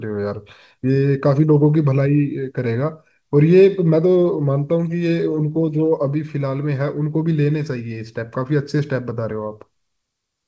रहे हो यार ये काफी लोगों की भलाई करेगा और ये मैं तो मानता हूँ कि ये उनको जो अभी फिलहाल में है उनको भी लेने चाहिए ये स्टेप काफी अच्छे स्टेप बता रहे हो आप